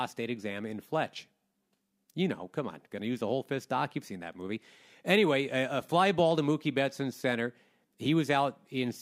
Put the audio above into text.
prostate exam in Fletch. You know, come on, gonna use the whole fist doc. You've seen that movie. Anyway, a, a fly ball to Mookie Betts in center. He was out in